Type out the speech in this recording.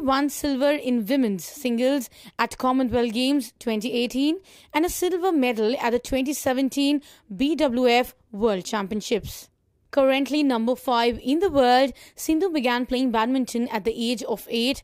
won silver in women's singles at Commonwealth Games 2018 and a silver medal at the 2017 BWF World Championships. Currently number 5 in the world, Sindhu began playing badminton at the age of 8